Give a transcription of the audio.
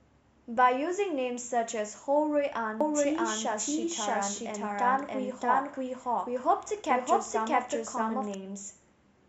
by using names such as Ho Rui An T Sasitharan and Tan Hwee Hock we hope to capture some of the common names